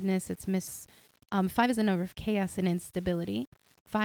sadness, it's mystery, loss. Um, five is a number of chaos and instability. Five,